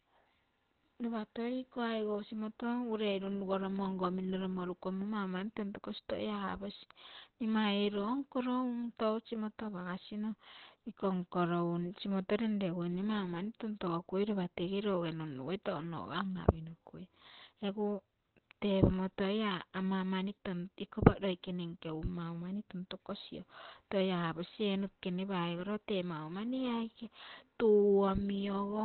lopa toi iko aigou simoto urei runrugoromo ngo minoro moruko mo mau mani tontokosi toi aaposi mne mai oiro nkoro um tou simoto apakasino, iko nkoro um simoto renreguine mau mani tontogokui lopa tege touge nunnugui touno an-aipinoku egu tepomo toi iko loikene nke umm ama mani tontokosio, toi aposi ee no kekemi paigoro tee mau mani aike tuu omi ogo.